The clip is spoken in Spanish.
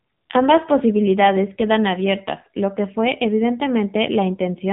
Ambas posibilidades quedan abiertas, lo que fue evidentemente la intención